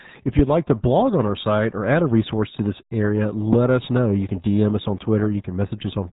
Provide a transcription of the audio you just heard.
If you'd like to blog on our site or add a resource to this area, let us know. You can DM us on Twitter, you can message us on